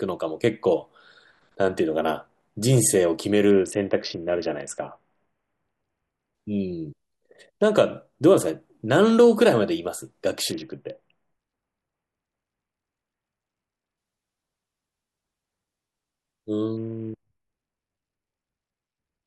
くのかも結構、なんていうのかな。人生を決める選択肢になるじゃないですか。うん。なんか、どうなんですか何浪くらいまでいます学習塾って。うーん、